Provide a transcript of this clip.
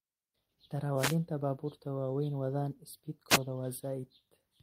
Darawalintaa buburta waweyn wadhan speedkodha wa zaid.